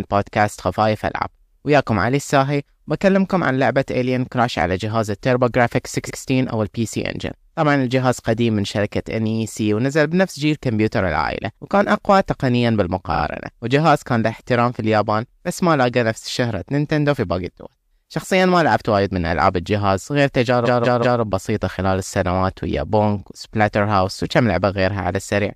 بودكاست خفايف ألعاب وياكم علي الساهي بكلمكم عن لعبة Alien Crash على جهاز التربو جرافيك 16 أو البي سي انجن طبعا الجهاز قديم من شركة NEC ونزل بنفس جيل كمبيوتر العائلة وكان أقوى تقنيا بالمقارنة وجهاز كان له احترام في اليابان بس ما لاقى نفس شهرة نينتندو في باقي الدول شخصيا ما لعبت وايد من ألعاب الجهاز غير تجارب بسيطة خلال السنوات ويا بونك وسبلاتر هاوس وكم لعبة غيرها على السريع